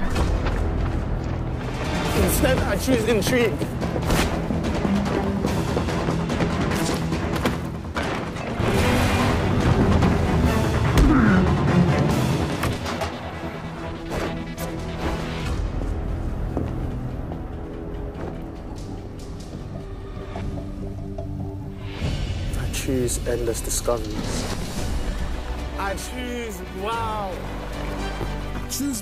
Instead, I choose intrigue. choose endless discoveries. I choose wow. Choose